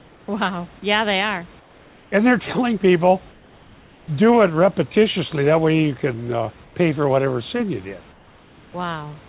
Wow. Yeah, they are. And they're telling people do it repetitiously. That way you can uh, pay for whatever sin you did. Wow.